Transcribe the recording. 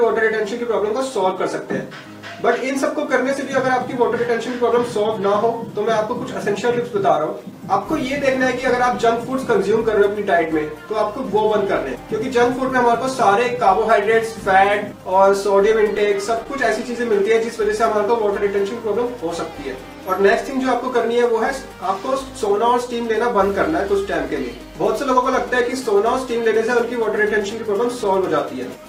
water retention की problem को solve कर सकते हैं बट इन सबको करने से भी अगर आपकी वाटर रिटेंशन की प्रॉब्लम सॉल्व ना हो तो मैं आपको कुछ असेंशियल टिप्स बता रहा हूँ आपको ये देखना है कि अगर आप जंक फूड्स कंज्यूम कर रहे हो अपनी डाइट में तो आपको वो बंद करने हैं क्योंकि जंक फूड में हमारे को सारे कार्बोहाइड्रेट्स फैट और सोडियम इंटेक सब कुछ ऐसी चीजें मिलती है जिस वजह से हमारे को वाटर रिटेंशन प्रॉब्लम हो सकती है और नेक्स्ट थिंग जो आपको करनी है वो है आपको सोना और स्टीम लेना बंद करना है कुछ टाइम के लिए बहुत से लोगों को लगता है कि सोना और स्टीम लेने से उनकी वाटर रिटेंशन की प्रॉब्लम सॉल्व हो जाती है